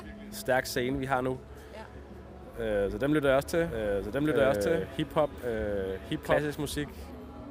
Stærk scene, vi har nu. Ja. Øh, så dem lytter jeg også til. Øh, Hip-hop, klassisk musik.